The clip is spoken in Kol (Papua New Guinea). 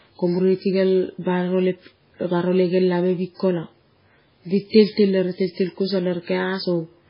kko mure ti gel baro le, barole gel ave bing kolang bi teltel ere teltel kosa ere keaso